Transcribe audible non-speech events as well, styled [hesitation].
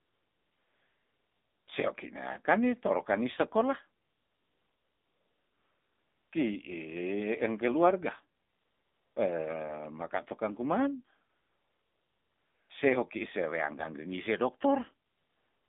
seoki nea kanni torokanni sekolah kei [hesitation] engkeluarga [hesitation] maka tokang kuman sehoki se weangga gengis sedoktor,